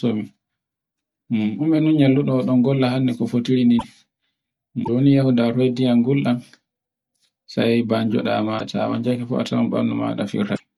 somi. Ɗume ne nyallu ndon ɗun golle hannde no fotirnde fotiri ninni. Joni yehu ndaru ndiyam gulɗan sai banjoɗa maɗa, ta banjaake fu a tawai ɓandu maɗa firtaake.